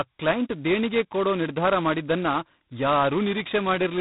client ದೇಣಿಗೆ ಕೊಡೋ ನಿರ್ಧಾರ ಮಾಡಿದ್ದನ್ನ ಯಾರೂ ನಿರೀಕ್ಷೆ ಮಾಡಿರ್ಲಿಲ್ಲ,